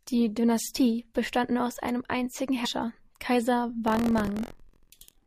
Die „Dynastie“ bestand nur aus einem einzigen Herrscher, Kaiser Wang Mang.